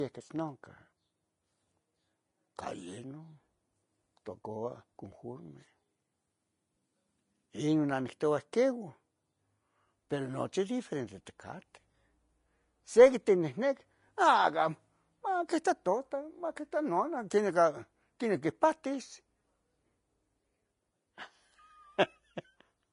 quexquich nonca, cah ino tocua conforme yeh non namictoua ihqueu pero nochi diferente itcateh, sequi tenehniqueh, a gamo maquitah totah maquita nonan quenih quipahtis.